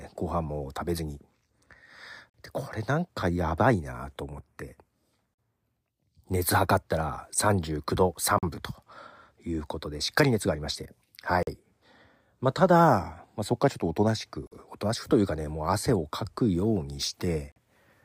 ご飯も食べずに。で、これなんかやばいなと思って。熱測ったら39度3分ということで、しっかり熱がありまして。はい。まあ、ただ、まあ、そっからちょっとおとなしく、おとなしくというかね、もう汗をかくようにして、